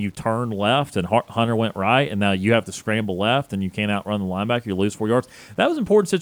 you turn left and Hunter went right, and now you have to scramble left and you can't outrun the linebacker, you lose four yards. That was an important